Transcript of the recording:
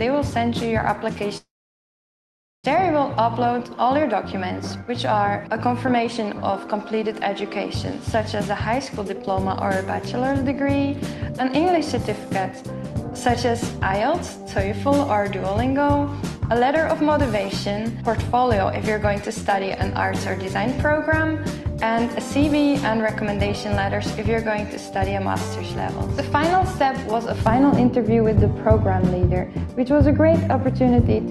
they will send you your application There you will upload all your documents, which are a confirmation of completed education, such as a high school diploma or a bachelor's degree, an English certificate, such as IELTS, TOEFL or Duolingo, a letter of motivation, portfolio if you're going to study an arts or design program, and a CV and recommendation letters if you're going to study a master's level. The final step was a final interview with the program leader, which was a great opportunity to gain